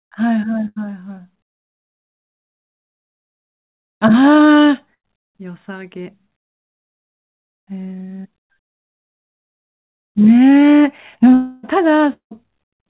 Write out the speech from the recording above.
はいはいはいはい。ああ、良さげ。えー、ねえ。でも、ただ、の、